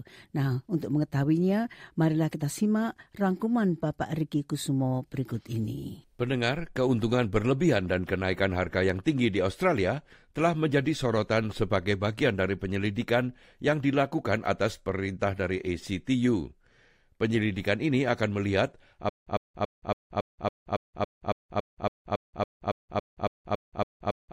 Nah, untuk mengetahuinya, marilah kita simak rangkuman Bapak Riki Kusumo berikut ini. Pendengar, keuntungan berlebihan dan kenaikan harga yang tinggi di Australia telah menjadi sorotan sebagai bagian dari penyelidikan yang dilakukan atas perintah dari ACTU. Penyelidikan ini akan melihat apakah